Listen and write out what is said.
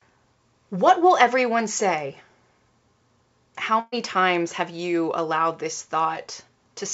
What will everyone say? How many times have you allowed this thought to